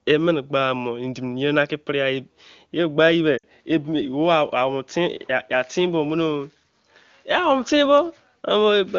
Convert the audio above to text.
erame-ne gberi mo gbe mor, endi ye la tu mene ke perena a tien bomene- o. fein bo.